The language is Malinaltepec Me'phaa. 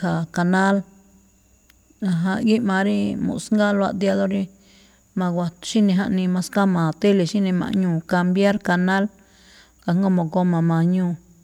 khaa canal, ajánꞌ. Gíꞌmaa rí mu̱ꞌsngáálóꞌ aꞌdiálóꞌ rí magua- xíni jaꞌnii maskámaa̱ tele, xíni ma̱ꞌñuu̱ cambiar canal, kajngó mogoo ma̱ma̱ñuu̱.